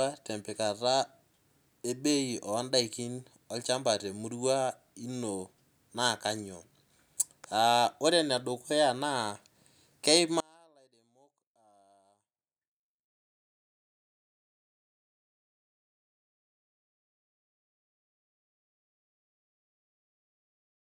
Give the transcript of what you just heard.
tempikata ebei ondakin olchamba twmurua ino na kanyio ore enedukuya na keima lairemok aa